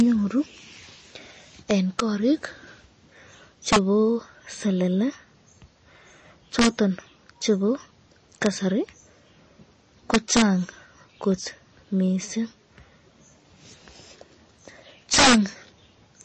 chekinyoru eng korik chebo selele, choton chebo kasari, ko Chang kot missing, Chang